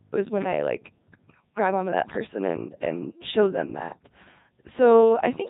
Was when I like grab onto that person and and show them that. So I think